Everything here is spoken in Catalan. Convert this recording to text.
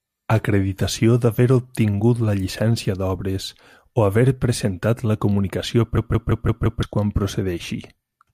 Acreditació d'haver obtingut la llicència d'obres o haver presentat la comunicació quan procedeixi.